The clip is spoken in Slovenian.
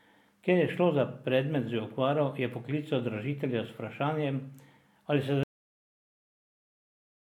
Ker je šlo za predmet z okvaro, je poklical dražitelja z vprašanjem, ali se